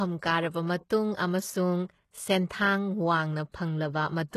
ꯐꯝ ꯀꯥꯔꯕ ꯃꯇꯨꯡ ꯑꯃꯁꯨꯡ ꯁꯦꯟꯊꯥꯡ ꯋꯥꯡꯅ ꯐꯪꯂꯕ